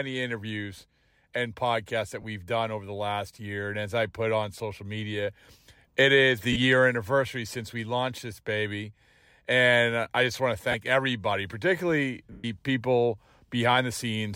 many interviews and podcasts that we've done over the last year. And as I put on social media, it is the year anniversary since we launched this baby. And I just want to thank everybody, particularly the people behind the scenes